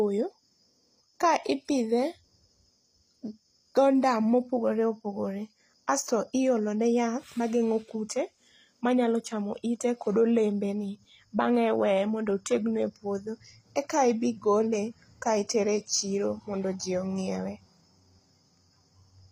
maboyo, ka ipidhe gondam mopogore opogore. Asto iolo ne yath magengó kute, manyalo chamo ite kod olembene. Bangé iweye mondo otegno e puodho, eka ibigole ka itere e chiro mondo jii ongíewe.